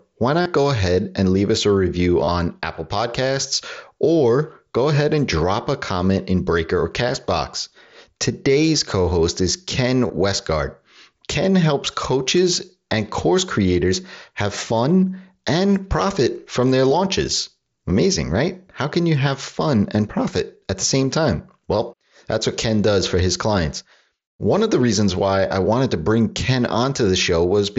why not go ahead and leave us a review on Apple Podcasts or go ahead and drop a comment in Breaker or Castbox. Today's co host is Ken Westgard. Ken helps coaches and course creators have fun and profit from their launches. Amazing, right? How can you have fun and profit at the same time? Well, that's what Ken does for his clients. One of the reasons why I wanted to bring Ken onto the show was